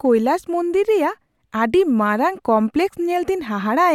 ᱠᱳᱭᱞᱟᱥ ᱢᱚᱱᱫᱤᱨ ᱨᱮᱭᱟᱜ ᱟᱹᱰᱤ ᱢᱟᱨᱟᱝ ᱠᱚᱢᱯᱞᱮᱠᱥ ᱧᱮᱞᱛᱮᱧ ᱦᱟᱦᱟᱲᱟᱜ